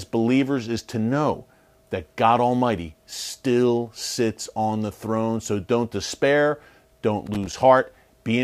believers is to know that God Almighty still sits on the throne. So don't despair, don't lose heart, be